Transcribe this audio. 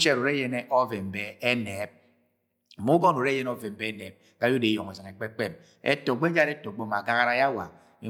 uchẹrẹ are ọvẹn bẹ e̱nẹb, mu ugọnọ urẹ ọvẹn be ẹnẹb ga yẹ odo eyena ọz+n ekpẹkpẹm Ẹtọgbọ ẹjara ẹtọgbọ ma agagara ye awa, emo